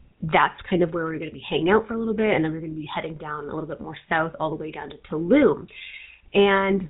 that's kind of where we're going to be hanging out for a little bit. And then we're going to be heading down a little bit more south, all the way down to Tulum. And